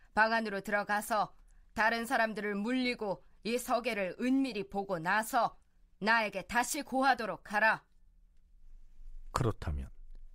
방 안으로 들어가서 다른 사람들을 물리고 이 서계를 은밀히 보고 나서 나에게 다시 고하도록 하라. 그렇다면